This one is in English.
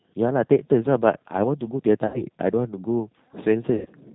ya lah take turns lah but I want to go teh-tarik I don't want to go Swensens